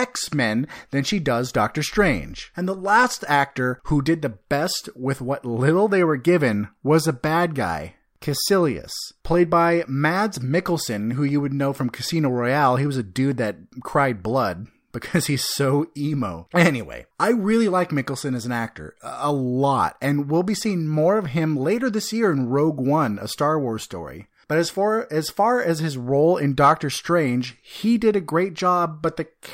X Men than she does Doctor Strange. And the last actor who did the best with what little they were given was a bad guy, Kaecilius, played by Mads Mikkelsen, who you would know from Casino Royale. He was a dude that cried blood because he's so emo. Anyway, I really like Mikkelsen as an actor a lot, and we'll be seeing more of him later this year in Rogue One, a Star Wars story. But as far as far as his role in Doctor Strange, he did a great job, but the